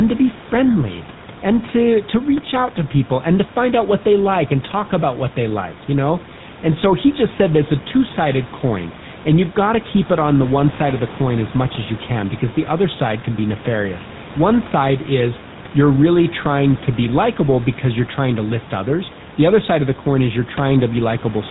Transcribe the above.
and to be friendly and to to reach out to people and to find out what they like and talk about what they like you know and so he just said there's a two-sided coin and you've got to keep it on the one side of the coin as much as you can because the other side can be nefarious one side is you're really trying to be likable because you're trying to lift others. The other side of the coin is you're trying to be likable so